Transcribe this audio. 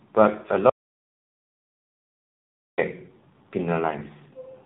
but a lot get penalised